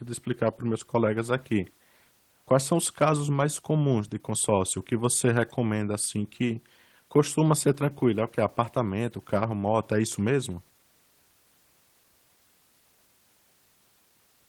de explicar para meus colegas aqui, quais são os casos mais comuns de consórcio? O que você recomenda assim que costuma ser tranquilo? É o que apartamento, carro, moto, é isso mesmo?